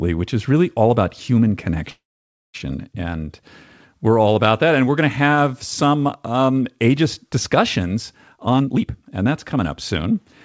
which is really all about human connection. And we're all about that. And we're going to have some um, Ageist discussions on Leap, and that's coming up soon.